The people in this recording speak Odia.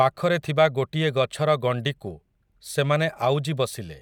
ପାଖରେ ଥିବା ଗୋଟିଏ ଗଛର ଗଣ୍ଡିକୁ ସେମାନେ ଆଉଜି ବସିଲେ ।